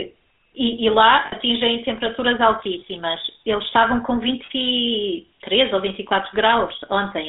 e, e lá atingem temperaturas altíssimas. Eles estavam com 23 ou 24 graus ontem,